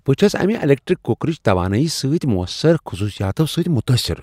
بہٕ چھس امہ الیکٹرک کُکرٕچ توانٲیی سۭتۍ موثر خصوصیاتو سۭتۍ متٲثر۔